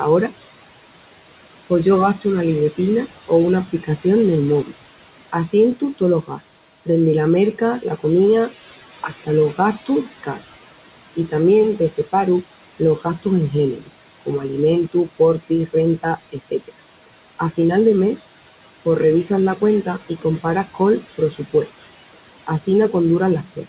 derrotaora, pos yo gastu una libretina o una apricación nel mobi. Assientu tolos gastus, dendi la merca la comía hata los gastus de casa. I tamién desseparu los gastus en génerus comu alimentu, portis, rentas, etc. Afinal del mes, pos revisas la cuenta i comparas col prossupuestu. Assina conduras las perras,